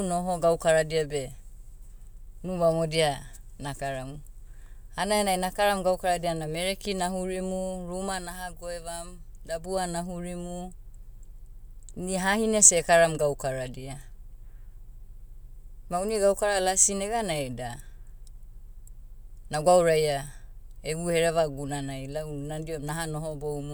noho gaukaradia beh, unubamodia, nakaramu. Hanaianai nakaram gaukaradia na mereki nahurimu, ruma naha goevam, dabua nahurimu, ini hahine seh ekaram gaukaradia. Ma uni gaukara lasi neganai da, nagwauraia, egu hereva gunanai lau nadihom naha nohoboumu.